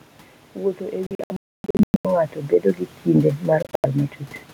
Wuotho e wi ambuoche miyo ng'ato bedo gi kinde mar paro matut.